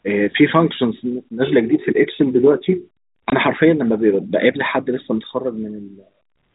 آه، في فانكشنز نازله جديد في الاكسل دلوقتي انا حرفيا لما ب- بقابل حد لسه متخرج من ال-